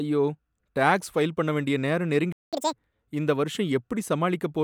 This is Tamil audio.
ஐயோ! டேக்ஸ் ஃபைல் பண்ண வேண்டிய நேரம் நெருங்கிடுச்சே, இந்த வருஷம் எப்படி சமாளிக்கப்